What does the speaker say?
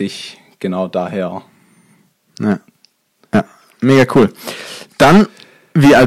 tätig, genau daher. Ja. ja, mega cool. Dann, wie alt